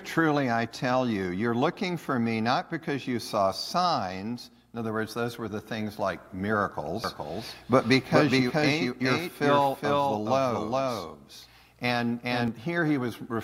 truly I tell you, you're looking for me not because you saw signs, in other words, those were the things like miracles, but because you ate your fill of the loaves. And, and here he was